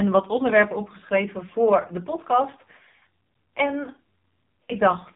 wat onderwerpen opgeschreven voor de podcast. En ik dacht,